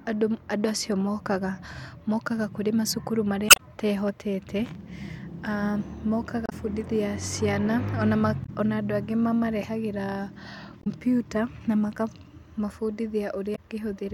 andũ acio mokaga. Mokaga harĩ macukuru marĩa matehotete.[uh]Mokaga magabundithia ciana o na andũ angĩ mamarehagĩra computer na makamabundithia ũrĩa mangĩhũthĩra